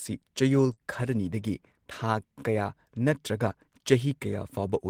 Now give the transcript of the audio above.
ꯑꯁꯤ ꯆꯌꯣꯜ ꯈꯔꯅꯤꯗꯒꯤ ꯊꯥ ꯀꯌꯥ ꯅꯠꯇ꯭ꯔꯒ ꯆꯍꯤ ꯀꯌꯥ ꯐꯥꯎꯕ